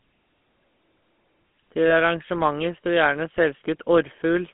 Til arrangementer står gjerne selvskutt orrfugl,